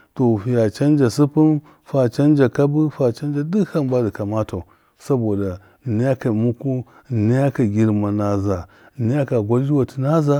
to fiya canda sɨpɨm fa canda kabi fa canda duk hamba dika matani, saboda najakɨ muku nayaka girma naza, nayaka gwardzɨwatɨ naza,